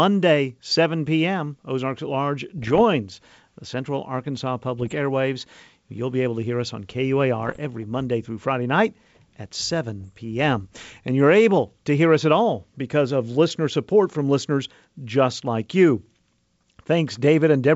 Monday, 7 p.m., Ozarks at Large joins the Central Arkansas Public Airwaves. You'll be able to hear us on KUAR every Monday through Friday night at 7 p.m. And you're able to hear us at all because of listener support from listeners just like you. Thanks, David and Deborah